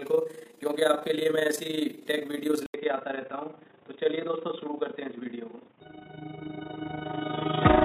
को क्योंकि आपके लिए मैं ऐसी टेक वीडियोस लेके आता रहता हूँ तो चलिए दोस्तों शुरू करते हैं इस वीडियो को